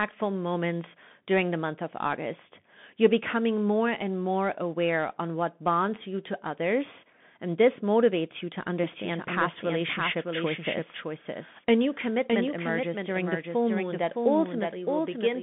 impactful moments during the month of August. You're becoming more and more aware on what bonds you to others, and this motivates you to understand past relationship choices. A new commitment emerges during the full moon that ultimately will begin